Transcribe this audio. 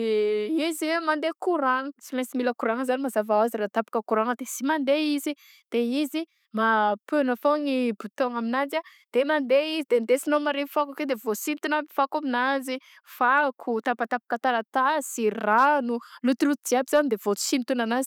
de izy a mandeha courant-gna, tsy maintsy mila courant-gna zany mazava hoazy ra tapaka courant-gna de sy mandeha izy de izy ma piagna foagna bouton aminazy a de mandeha izy de ndesinao mare fako io de vaosintona aby fako aminanzy, fako, tapatapaka taratasy, rano, lotoloto jiaby zany de vaosintona nanzy